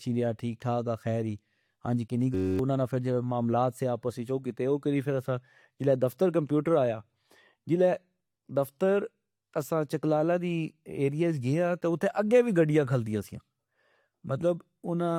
اچھی گیا ٹھیک ٹھاک آ خیر ای ،خانجی کنی انا نے جیڑے معملات سے آپس اچ او کیتے اوکری فر اسا جلہ دفتر کمپیوٹر آیا جلہ دفتر اسا چکلالہ نی ایریےاچ گئے آ اتھہ اگے وی گڈیا کھلتیا سیا مطلب انا